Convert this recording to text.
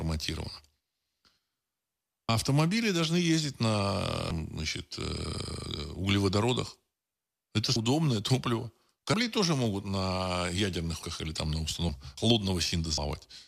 переформатирована. А автомобили должны ездить на э, этом, значит, э, углеводородах. Это удобное топливо. Корабли тоже могут на ядерных установках или там на установках там, холодного синтеза плавать.